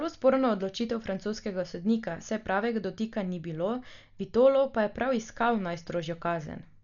sporna odločitev francoskega sodnika, saj pravega dotika ni bilo, Vitolo pa je prav iskal najstrožjo kazen.